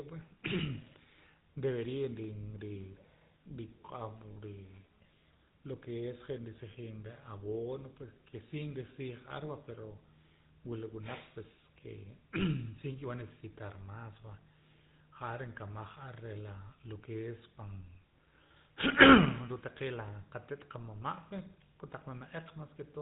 pue debería nrii nrii lo ke es je' nrisijiim reh abono pue ke si nrisiij ar va pero wula wunaq pues ke si nkib'an ar necesitar más va ja'ar nkamaj ar reh la lo ke es la pan ruu' taqee' laa qate't qamama' pue kotaq mama'aq mas ke